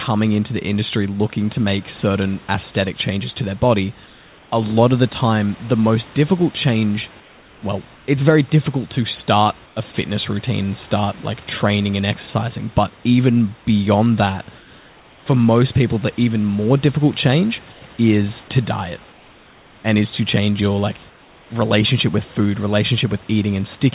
coming into the industry looking to make certain aesthetic changes to their body, a lot of the time, the most difficult change well, it's very difficult to start a fitness routine and start like training and exercising. But even beyond that, for most people, the even more difficult change is to diet and is to change your like relationship with food, relationship with eating, and sticking